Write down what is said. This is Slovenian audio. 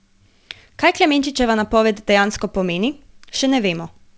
Kaj Klemenčičeva napoved dejansko pomeni, še ne vemo.